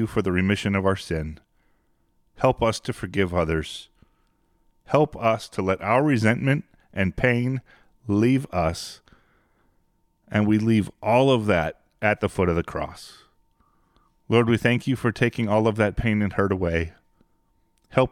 for the remission of our sin. Help us to forgive others. Help us to let our resentment and pain leave us, and we leave all of that at the foot of the cross. Lord, we thank you for taking all of that pain and hurt away. Help